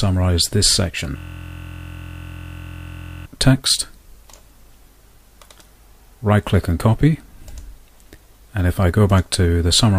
summarize this section. text, right-click and copy, and if I go back to the summarize